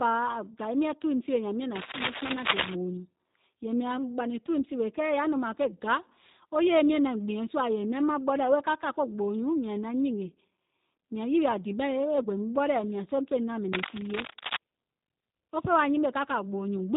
dȧwiim nyȧŋ tuùim sìwè nyȧȧŋ miŋ manaŋ gbòò nyùùŋ, yèè miȧŋ ɓɔ̀ nìŋ tuùìm sìwè, kɛɛ è yaȧ nɔŋ mȧȧŋ ke gȧ wo yèye miɔ̀ŋ naim gbìɛ̀ŋ sùȧ yèè è naim maȧŋ ɓɔlɛ̀ɛ̀ wèè ka kȧ ko gbòò nyùùŋ mìȧŋ è naŋ nyìngè, miȧŋ yìwìȧ dìì mɛ̀ e gòim ɓɔlɛ̀ɛ̀ mìȧŋ soo fèiŋ naiŋ ɓɛ̀nɛ̀ŋ tììye, wo fè wa nyimèè ka kȧ gbòò nyùùŋ